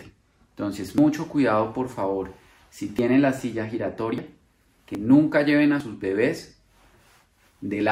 Entonces, mucho cuidado por favor, si tienen la silla giratoria, que nunca lleven a sus bebés de